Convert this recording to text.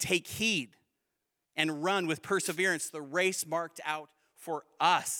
take heed and run with perseverance the race marked out for us,